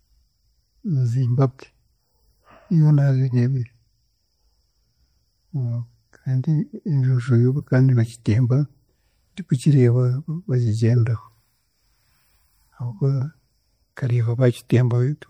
Zimbabwe, niyo naagireebire kandi enjojo yo bakaanibagitemba ndikugireeba bagigyendaho, ahabw'okuba nkareeba baagitembaho.